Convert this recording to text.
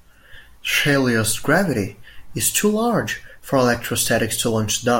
Scheila's gravity is too large for electrostatics to launch